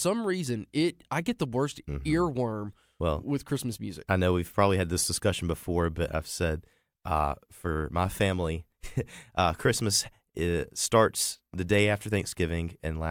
some reason, it I get the worst mm-hmm. earworm well, with Christmas music. I know we've probably had this discussion before, but I've said uh, for my family, uh, Christmas uh, starts the day after Thanksgiving and